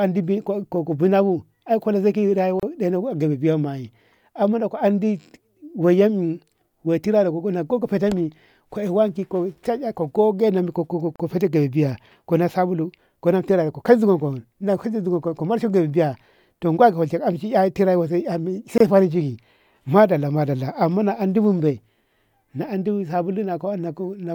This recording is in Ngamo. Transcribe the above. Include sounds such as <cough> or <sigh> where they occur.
andi bin ko bina bu ae kola zigi ae kono ɗena giyabu ba ae amma ko ka andi wayobi yai tiarabu na gogo fate ni ko ae wanki ko <hesitation> gogo fete gebiya kona sabulu kona turaye ko kai zogonko nanko ziganko mulshi gambiya dunko a kulshi saifarin ciki madalla- madalla amma na andibu bai na andi sabulu na ko na ko na